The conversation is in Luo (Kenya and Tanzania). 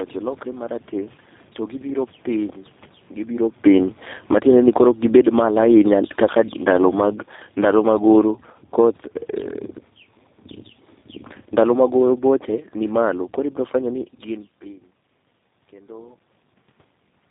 boche lokre marateng' to gibiro piny, gibiro piny matiende ni koro okgibed malahinya kaka ndalo mag ndalo mag oro. Koth ndalo mag oro boche ni malo koro ibrofwenyo ni gin piny kendo